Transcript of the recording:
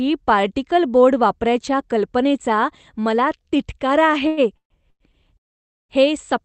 Particle board वापरायच्या कल्पनेचा मला तिटकारा आहे. हे